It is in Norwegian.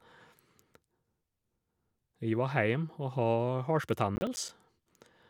Jeg var heime og ha halsbetennelse,